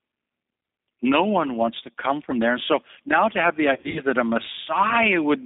No one wants to come from there. And so now to have the idea that a Messiah would